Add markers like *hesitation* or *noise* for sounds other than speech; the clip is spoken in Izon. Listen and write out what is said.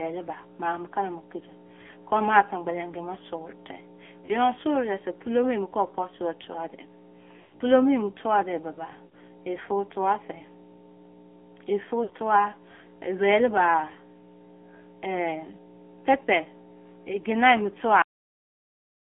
bele ba maamu kakmo kudo kon me atangbalange me suru kon me tamgbalange me te yo suru dese pulome emo kon potu mo tua de pulo me emo tua de biba efu tua te efu tua e beli ba *hesitation* egena emo tuaa